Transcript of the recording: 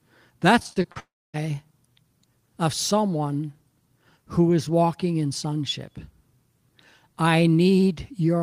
That's the cry of someone who is walking in sonship. I need your